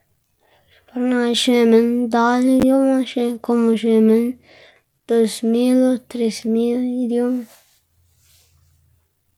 par naꞌ xneꞌ minn ndal idioma xneꞌ komo xneꞌ minn dos mil o tres mil idioma.